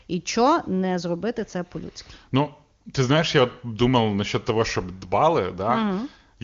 І що не зробити це по-людськи. Ну, ты знаешь, я думав насчет того, щоб дбали. да. Угу.